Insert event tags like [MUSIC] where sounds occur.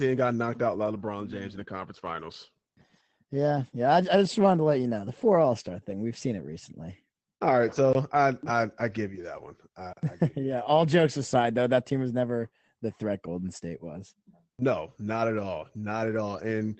team got knocked out by LeBron James in the conference finals. Yeah, yeah. I, I just wanted to let you know the four All Star thing. We've seen it recently. All right, so I I, I give you that one. I, [LAUGHS] yeah. All jokes aside, though, that team was never the threat Golden State was. No, not at all. Not at all. And